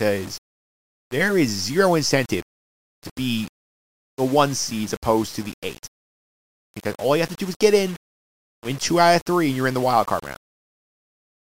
because there is zero incentive to be the one seed as opposed to the eight because all you have to do is get in, win two out of three, and you're in the wild card round.